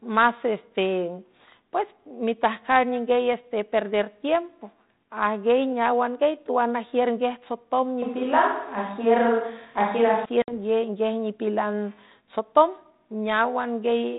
más esten pues mitajcan ninguey es te perder tiempo ajnguey neáwanguey tuan ajiür nguiej tsotom nipilan ajiür ajiür a cien nguiej nipilan tsotom neáwangiey